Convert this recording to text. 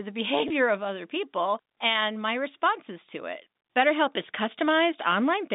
the behavior of other people and my responses to it. BetterHelp is customized online